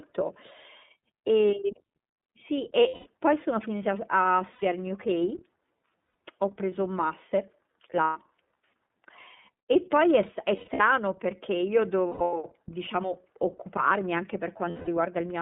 molto. E sì, e, poi sono finita a a studiare in UK, ho preso un master là. E poi è, s- è strano perché io devo, diciamo, occuparmi anche per quanto riguarda il mio